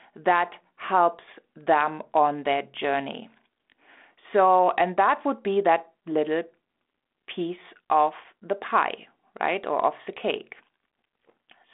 that helps them on their journey. So, and that would be that little piece of the pie, right? Or of the cake.